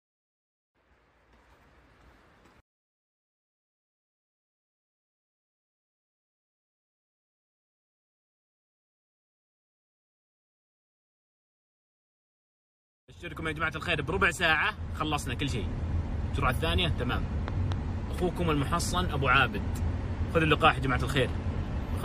ابشركم يا جماعه الخير بربع ساعه خلصنا كل شيء الجرعه الثانيه تمام اخوكم المحصن ابو عابد خذ اللقاح يا جماعه الخير